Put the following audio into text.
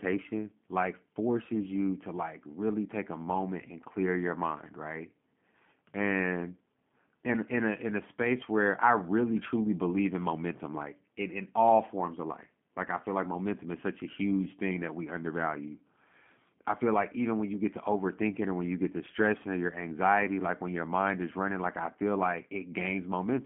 meditation like forces you to like really take a moment and clear your mind, right? And in in a in a space where I really truly believe in momentum, like in, in all forms of life. Like I feel like momentum is such a huge thing that we undervalue. I feel like even when you get to overthinking or when you get to stressing or your anxiety, like when your mind is running, like I feel like it gains momentum.